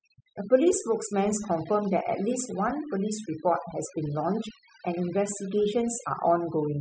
a police spokesman confirmed that at least one police report has been lodged and investigations are ongoing